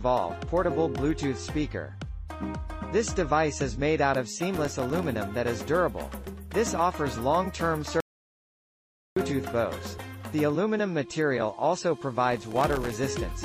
Revolve portable Bluetooth speaker. This device is made out of seamless aluminum that is durable. This offers long-term service Bluetooth Bose. The aluminum material also provides water resistance,